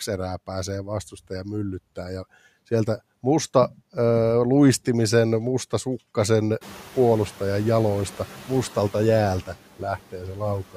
erää pääsee vastustaja myllyttää ja sieltä musta ö, luistimisen, musta sukkasen puolustajan jaloista, mustalta jäältä lähtee se laukaus